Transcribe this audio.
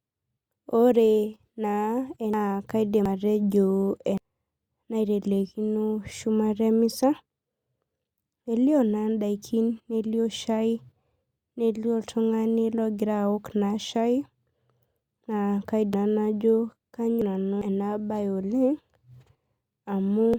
Ore naa kaidim atejo endaa naitelekino shumata emisa , elioo naa ndaikin nelio shai , nelio oltungani logira aok naa shai naa kaidim naa najo kanyor nanu enabae oleng amu